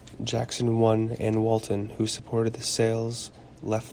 Jackson won, and Walton, who supported the sales, left the